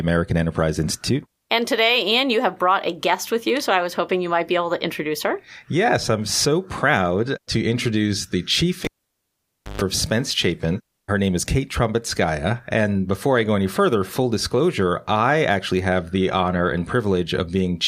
American Enterprise Institute. And today, Ian, you have brought a guest with you, so I was hoping you might be able to introduce her. Yes, I'm so proud to introduce the Chief of Spence Chapin. Her name is Kate Trumpetskaya. And before I go any further, full disclosure, I actually have the honor and privilege of being